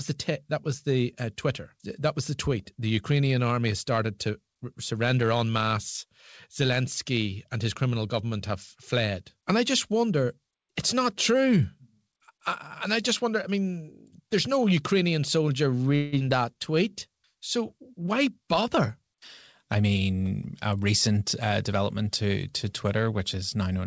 was the t- that was the uh, Twitter that was the tweet. The Ukrainian army has started to surrender en masse. Zelensky and his criminal government have fled. And I just wonder it's not true. and I just wonder I mean, there's no Ukrainian soldier reading that tweet. So why bother? I mean, a recent uh, development to, to Twitter, which is now known